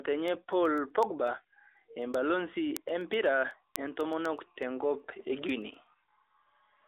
ng'otonye Pol Pogba embalozi rmpira oontomonok tenkop e Quinea